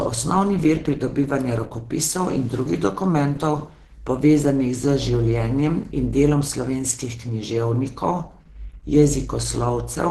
osnovni vir pridobivanja rokopisov in drugih dokumentov, povezanih z življenjem in delom slovenskih književnikov, jezikoslovcev